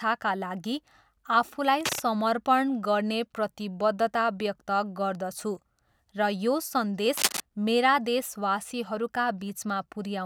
रक्षाका लागि आफूलाई समर्पण गर्ने प्रतिबद्धता व्यक्त गर्दछु र यो सन्देश मेरा देशवासीहरूका बिचमा पुऱ्याउन